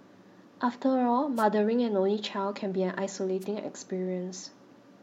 after all mothering an only child can be an isolating experience